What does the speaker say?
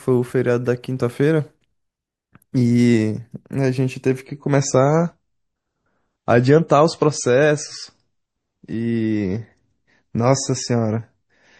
foi o feriado da quinta-feira. E a gente teve que começar a adiantar os processos. E. Nossa Senhora!